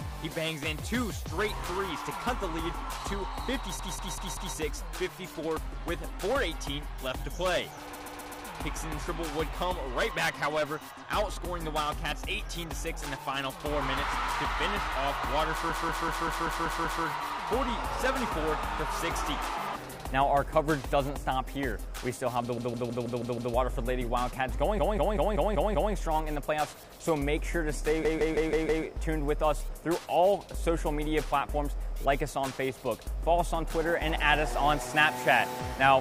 He bangs in two straight threes to cut the lead to 56-54 with 4.18 left to play. Hixson and Trimble would come right back, however, outscoring the Wildcats 18 6 in the final four minutes to finish off Waterford 40 74 60. Now our coverage doesn't stop here. We still have the Waterford Lady Wildcats going strong in the playoffs, so make sure to stay tuned with us through all social media platforms. Like us on Facebook, follow us on Twitter, and add us on Snapchat. Now